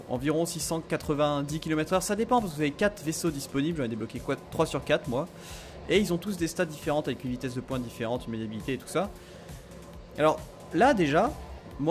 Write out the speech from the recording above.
environ 690 km/h. Ça dépend parce que vous avez 4 vaisseaux disponibles. J'en ai débloqué quoi 3 sur 4 moi. Et ils ont tous des stats différentes avec une vitesse de point différente, une maniabilité et tout ça. Alors là déjà, moi